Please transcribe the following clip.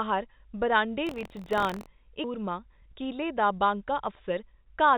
ਬਾਹਰ ਬਰਾਂਡੇ ਵਿਚ ਜਾਨ, ਇਕ ਸੂਰਮਾ, ਕੀਲੇ ਦਾ ਬਾਂਕਾ ਅਫਸਰ, ਘਾਤ